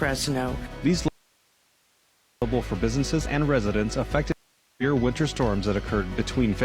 Fresno. These available for businesses and residents affected winter storms that occurred between